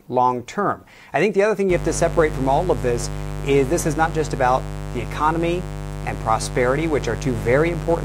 long term. I think the other thing you have to separate from all of this is this is not just about the economy, and prosperity, which are two very important